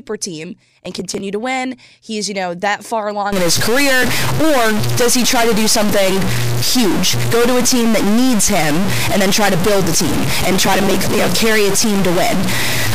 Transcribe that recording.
team and continue to win? He's, you know, that far along in his career or does he try to do something huge? Go to a team that needs him and then try to build a team and try to make, you know, carry a team to win.